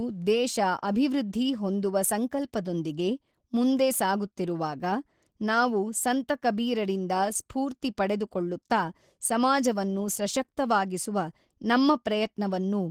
ದೇಶ ಅಭಿವೃದ್ಧಿ ಹೊಂದುವ ಸಂಕಲ್ಪದೊಂದಿಗೆ ಮುಂದೆ ಸಾಗುತ್ತಿರುವಾಗ, ನಾವು ಸಂತ ಕಬೀರರಿಂದ ಸ್ಫೂರ್ತಿ ಪಡೆದುಕೊಳ್ಳುತ್ತಾ, ಸಮಾಜವನ್ನು ಸಶಕ್ತವಾಗಿಸುವ ನಮ್ಮ ಪ್ರಯತ್ನವನ್ನು